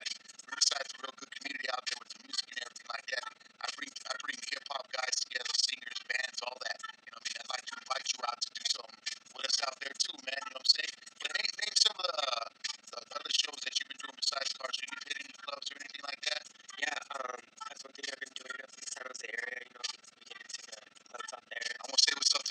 And Riverside's a real good community out there with the music and everything like that. And I bring I bring hip hop guys together, singers, bands, all that. You know, I mean, I'd like to invite you out to do something with us out there too, man. You know what I'm saying? But name, name some of the, uh, the other shows that you've been doing besides cars. So you've hit any clubs or anything like that? Yeah, um, that's one thing I've been doing up in the San Jose area. You know, beginning we get into the folks out there. I want to say what's up to